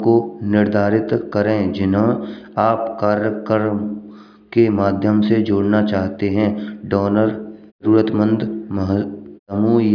को निर्दिष्ट करें जिन्हें आप कार्य क्रम के माध्यम से जोड़ना चाहते हैं। डोनर जरूरतमंद समूह